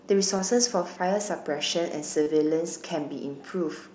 the resources for fire suppression and surveillance can be improved